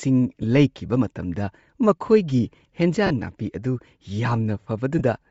ꯂꯩꯈꯤꯕ ꯃꯇꯝꯗ ꯃꯈꯣꯏꯒꯤ ꯍꯦꯟꯖꯥꯡ ꯅꯥꯄꯤ ꯑꯗꯨ ꯌꯥꯝꯅ ꯐꯕꯗꯨꯗ